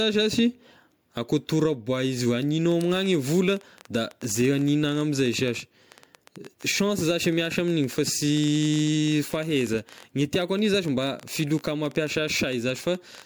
za zashy akoa tora-boay izy io, haninao ame ny agny vola da zay hanina any amizay zashy, chance zashy e miasa amin'igny fa sy fahaiza, ny tiako hagnia zashy mba filoka mampiasa say zashy fa